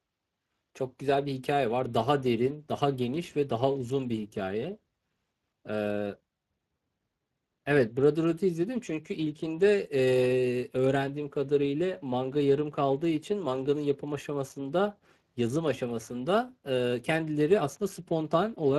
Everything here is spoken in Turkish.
çok güzel bir hikaye var. Daha derin, daha geniş ve daha uzun bir hikaye. Ee, Evet, Brotherhood'u izledim çünkü ilkinde eee, öğrendiğim kadarıyla manga yarım kaldığı için manganın yapım aşamasında, yazım aşamasında eee, kendileri aslında spontan